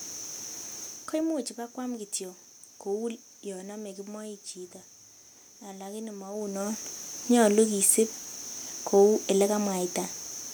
koimuch ibakoam kityo kou yon ame kimoik chito alakini mou non, nyolu kisib kou ole kamwaita